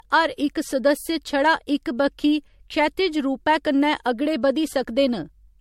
हर इक सदस्य छड़ा इक बक्खी, क्षैतिज रूपै कन्नै अगड़े बधी सकदे न।